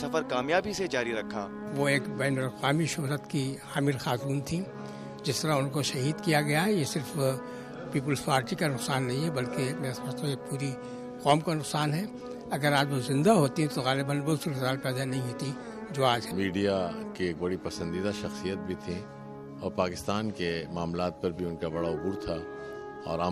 सफ़र कामयाबी से जारी रखा वो एक बैन अवी शहरत की हामिल खातून थी जिस तरह उनको शहीद किया गया है ये सिर्फ पीपल्स पार्टी का नुकसान नहीं है बल्कि मैं समझता हूँ ये पूरी कौम का नुकसान है अगर आज वो ज़िंदा होती तो गालिबा वो सूरत पैदा नहीं होती जो आज है। मीडिया की एक बड़ी पसंदीदा शख्सियत भी थी और पाकिस्तान के मामला पर भी उनका बड़ा अबूर था और